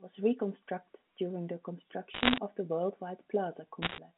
was reconstructed during the construction of the Worldwide Plaza Complex.